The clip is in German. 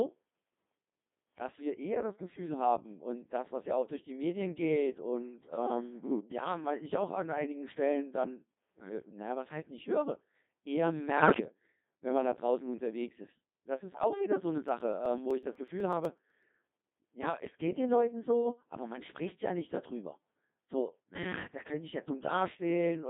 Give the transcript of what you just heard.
so, dass wir eher das Gefühl haben und das, was ja auch durch die Medien geht und ähm, ja, ich auch an einigen Stellen dann, naja, was heißt nicht höre, eher merke, wenn man da draußen unterwegs ist. Das ist auch wieder so eine Sache, ähm, wo ich das Gefühl habe, ja, es geht den Leuten so, aber man spricht ja nicht darüber. So, da könnte ich ja dumm dastehen